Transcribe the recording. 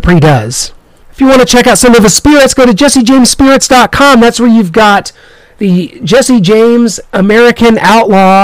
Dupree does. If you want to check out some of his spirits, go to JesseJamesSpirits.com. That's where you've got the Jesse James American Outlaw